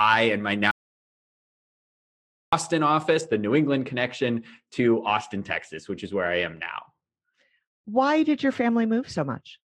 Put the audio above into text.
I and my now Boston office, the New England connection, to Austin, Texas, which is where I am now. Why did your family move so much?